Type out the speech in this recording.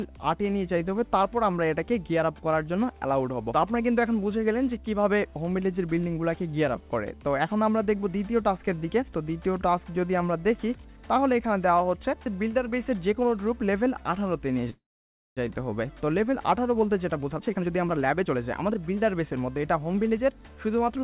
আটে নিয়ে চাইতে হবে তারপর আমরা এটাকে গিয়ার আপ করার জন্য অ্যালাউড হবো আপনারা কিন্তু এখন বুঝে গেলেন যে কিভাবে হোম ভিলেজের বিল্ডিংগুলোকে গিয়ার আপ করে তো এখন আমরা দেখব দ্বিতীয় টাস্কের দিকে তো দ্বিতীয় টাস্ক যদি আমরা দেখি তাহলে এখানে দেওয়া হচ্ছে বিল্ডার বেসের যে কোনো ড্রুপ লেভেল আঠারোতে নিয়ে যাইতে হবে তো লেভেল আঠারো বলতে যেটা বোঝাচ্ছে এখানে যদি আমরা ল্যাবে চলে যাই আমাদের বিল্ডার বেসের মধ্যে এটা হোম ভিলেজের শুধুমাত্র